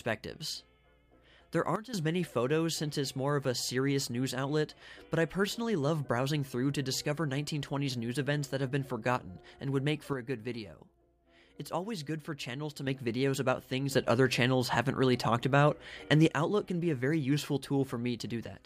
perspectives. There aren't as many photos since it's more of a serious news outlet, but I personally love browsing through to discover 1920s news events that have been forgotten and would make for a good video. It's always good for channels to make videos about things that other channels haven't really talked about, and the Outlook can be a very useful tool for me to do that.